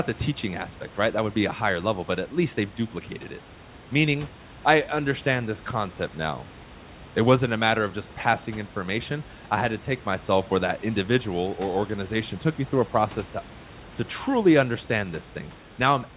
the teaching aspect, right? That would be a higher level, but at least they've duplicated it. Meaning, I understand this concept now. It wasn't a matter of just passing information. I had to take myself where that individual or organization took me through a process to to truly understand this thing. Now I'm